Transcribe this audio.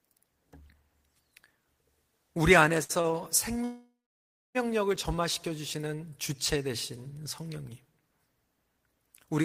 우리 안에서 생명력을 점화시켜 주시는 주체 되신 성령님. 우리가